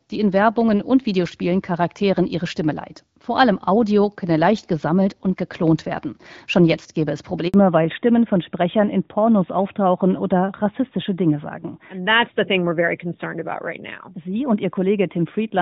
die in Werbungen und Videospielen Charakteren ihre Stimme leiht. Vor allem Audio könne leicht gesammelt und geklont werden. Schon jetzt gäbe es Probleme, weil Stimmen von Sprechern in Pornos auftauchen oder rassistische Dinge sagen. Sie und ihr Kollege Tim Friedlander